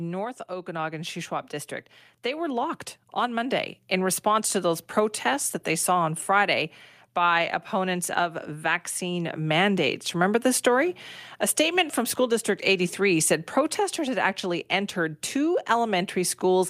North Okanagan Shuswap district. They were locked on Monday in response to those protests that they saw on Friday by opponents of vaccine mandates. Remember this story? A statement from School District 83 said protesters had actually entered two elementary schools